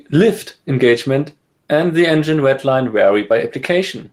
"lift" engagement and the engine redline vary by application.